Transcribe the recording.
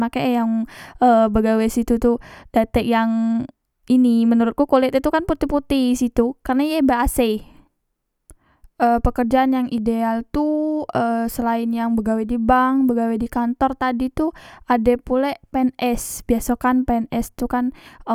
makek e yang begawe disitu tu dak tek yang ini menorotku kolet e kan putih putih situ karne ye be ac e pekerjaan yang ideal tu e selaen yang begawe di bank begawe di kantor tadi tu ade pulek pns biaso kan pns tu kan e